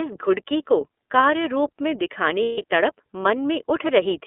इस घुडकी को कार्यरूप में दिखाने की तड़प मन में उठ रही